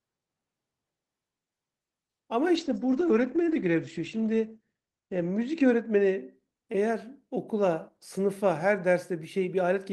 Ama işte burada öğretmene de görev düşüyor. Şimdi e, müzik öğretmeni eğer okula, sınıfa, her derste bir şey, bir alet